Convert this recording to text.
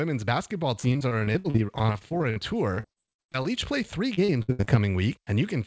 women's basketball teams are in Italy on a foreign tour. They'll each play three games in the coming week, and you can